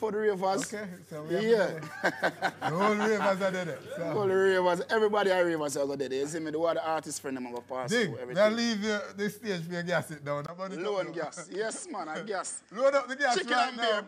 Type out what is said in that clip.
for the Ravers. Okay, so we Yeah. the whole Ravers are there. So. The Ravers. Everybody are Ravers are there. You see me, the other artist friend I'm going to pass Dig, through everything. Now leave uh, the stage for your gas it down. Nobody Loan gas. Yes, man, I gas. Load up the gas Chicken right and beer, now.